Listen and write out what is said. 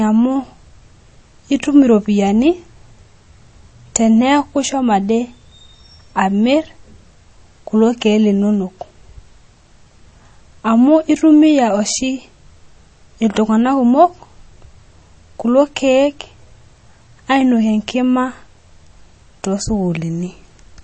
amu itum iropiyani teneaku ishomo amir kulo kiek linonok amu oshi ltunganak kumok kulo kiek ainokie enkima tosukulini.